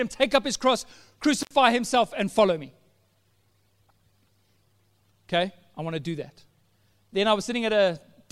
him take up his cross, crucify himself, and follow me. Okay? I want to do that. Then I was sitting at a